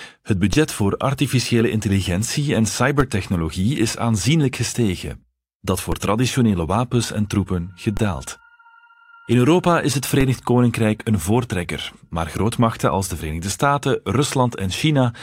Het budget voor artificiële intelligentie en cybertechnologie is aanzienlijk gestegen. Dat voor traditionele wapens en troepen gedaald. In Europa is het Verenigd Koninkrijk een voortrekker, maar grootmachten als de Verenigde Staten, Rusland en China